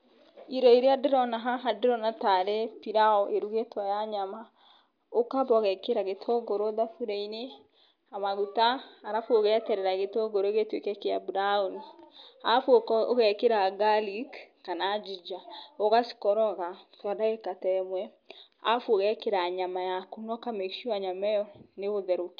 Irio iria ndĩrona haha ndĩrona tarĩ pirau ĩrugĩtwo na nyama, ũkamba ũgekĩra gĩtũngũrũ thaburiainĩ, na maguta arabu ũgeterera gĩtũngũrũ gĩtuĩke kĩa buraoni arafu ũgekĩra garlic kana ginger ũgacoka ũgakoroga kwa ndagĩka ta ĩmwe arabu ũgekĩra nyama yaku na ũka make sure nyama ĩyo nĩ ũgũtherũkĩtie,